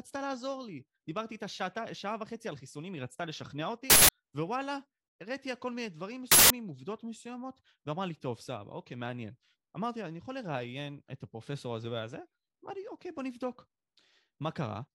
רצתה לעזור לי. דיברתי איתה שעתה, שעה וחצי על חיסונים, היא רצתה לשכנע אותי, ווואלה, הראתי לה כל מיני דברים מסוימים, עובדות מסוימות, ואמרה לי, טוב, סבבה, אוקיי, okay, מעניין. אמרתי לה, אני יכול לראיין את הפרופסור הזה והזה? אמר לי, אוקיי, בוא נבדוק. מה קרה?